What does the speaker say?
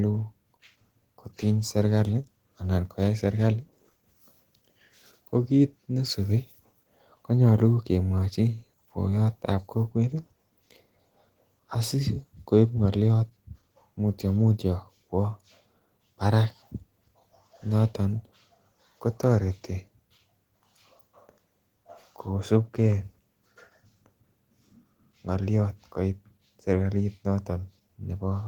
koyai serkali, ko kit neisubi konyalu kemwachi bayatab kokwet asikoib ng'aliot mutyo mutyo kwo barak. Noton kotareti, kosubke ngaliat koit serkalit noton nebo